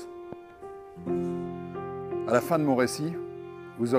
À la fin de mon récit, vous